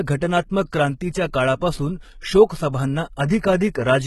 घटनात्मक क्रांतीच्या काळापासून, शोक सभांना अधिकाधिक